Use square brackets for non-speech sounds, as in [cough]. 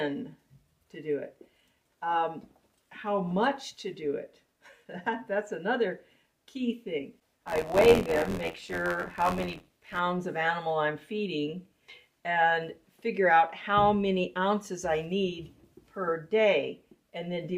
to do it. Um, how much to do it. [laughs] that's another key thing. I weigh them, make sure how many pounds of animal I'm feeding, and figure out how many ounces I need per day and then